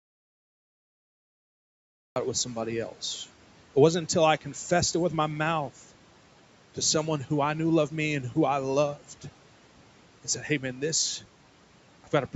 not it with somebody else. It wasn't until I confessed it with my mouth to someone who I knew loved me and who I loved and said, Hey man, this I've got a